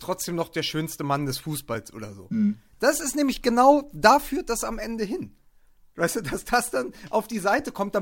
trotzdem noch der schönste Mann des Fußballs oder so. Mhm. Das ist nämlich genau, da führt das am Ende hin. Weißt du, dass das dann auf die Seite kommt,